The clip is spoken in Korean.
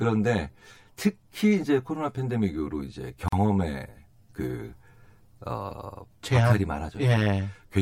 그런데 특히 이제 코로나 팬데믹 이후로 이제 경험의 그, 어, 제한. 이 많아져요. 예.